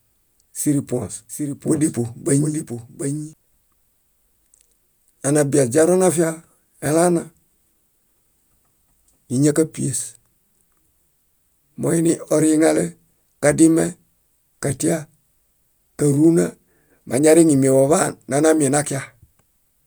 síripuõs, budipu báñii. Anabia źaro nafia, elana, ña- kápies. Boini oriŋale kadime, katia, káruna. Mañareŋ ímieḃ oḃaan nana mími nakia,